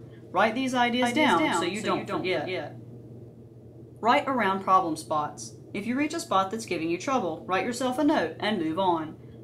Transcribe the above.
Write these ideas down so you don't forget. Write around problem spots. If you reach a spot that's giving you trouble, write yourself a note and move on.